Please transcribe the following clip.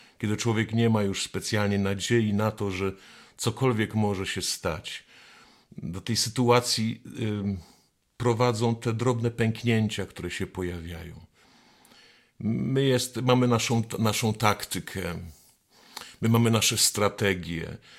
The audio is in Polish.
kiedy człowiek nie ma już specjalnie nadziei na to, że cokolwiek może się stać. Do tej sytuacji. Yy, prowadzą te drobne pęknięcia, które się pojawiają. My jest, mamy naszą, naszą taktykę, my mamy nasze strategie.